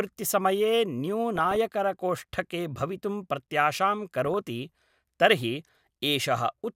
निवृत्तिसमये न्यूनायकरकोष्ठके भवितुं प्रत्याशां करोति तर्हि एषः